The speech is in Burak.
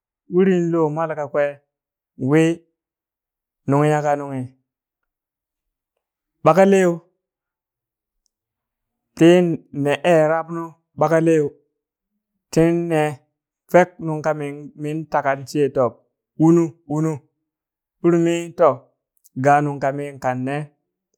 Urin lo mal kakwe wi nung nyaka nunghi ɓakale yo tin ne e rab nu ɓakaleyo tinne fek nunkamin mi taka she tob unu unu urimi to ganungka mi kanne